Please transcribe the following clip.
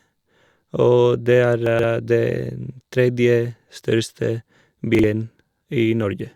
Og det er den tredje største byen i Norge.